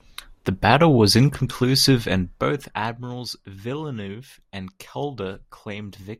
The battle was inconclusive and both admirals, Villeneuve and Calder, claimed